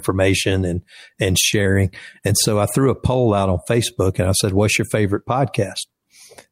information and and sharing. And so I threw a poll out on Facebook, and I said, "What's your favorite podcast?"